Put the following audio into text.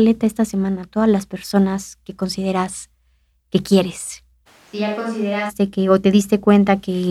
paleta esta semana a todas las personas que consideras que quieres. Si ya consideraste que o te diste cuenta que